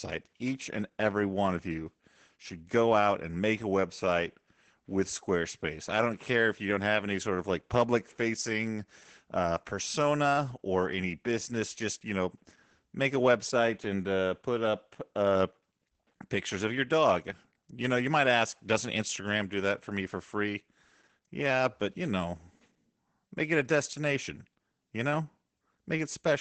Each and every one of you should go out and make a website with Squarespace. I don't care if you don't have any sort of like public facing uh, persona or any business, just, you know, make a website and uh, put up uh, pictures of your dog. You know, you might ask, doesn't Instagram do that for me for free? Yeah, but you know, Make it a destination, you know? Make it special.